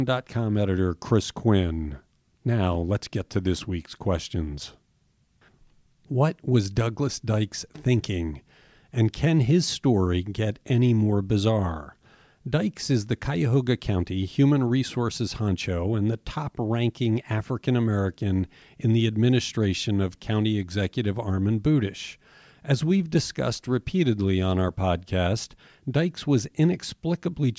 Cleveland.com editor Chris Quinn. Now, let's get to this week's questions. What was Douglas Dykes thinking? And can his story get any more bizarre? Dykes is the Cuyahoga County Human Resources honcho and the top ranking African American in the administration of County Executive Armin Budish. As we've discussed repeatedly on our podcast, Dykes was inexplicably